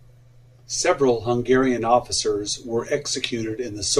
Several Hungarian officers were executed in the